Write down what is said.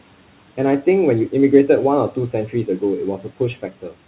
and I think when you emigrated one or two centuries ago it was a push factor